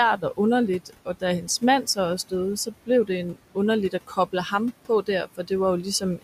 og underligt, og da hendes mand så også døde, så blev det en underligt at koble ham på der, for det var jo ligesom